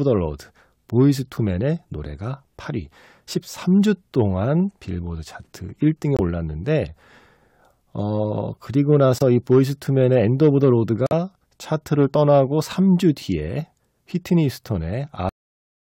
더 로드, 보이스 투맨의 노래가 8위. 13주 동안 빌보드 차트 1등에 올랐는데 어, 그리고 나서 이 보이스 투맨의 엔드 오브 더 로드가 차트를 떠나고 3주 뒤에 휘트니 스톤의 I